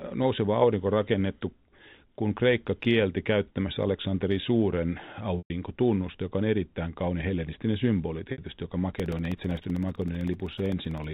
nouseva aurinko rakennettu kun Kreikka kielti käyttämässä Aleksanteri Suuren aurinkotunnusta, joka on erittäin kauni hellenistinen symboli tietysti, joka Makedonian itsenäistyneen Makedonian lipussa ensin oli